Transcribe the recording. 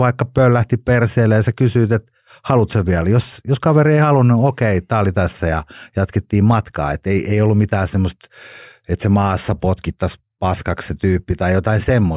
vaikka pöllähti perseelle ja sä kysyit, että haluat vielä. Jos, jos kaveri ei halunnut, okei, tää oli tässä ja jatkettiin matkaa. Et ei, ei ollut mitään semmoista, että se maassa potkittaisi paskaksi se tyyppi tai jotain semmoista.